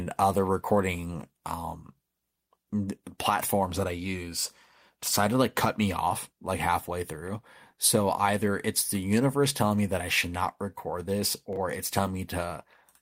other recording um, platforms that I use decided to like cut me off like halfway through. So either it's the universe telling me that I should not record this, or it's telling me to